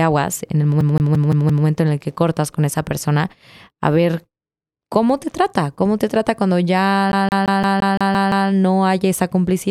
parteaguas en el momento en el que cortas con esa persona, a ver cómo te trata, cómo te trata cuando ya no hay esa complicidad,